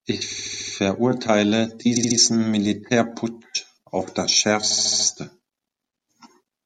Ich verurteile diesen Militärputsch auf das Schärfste.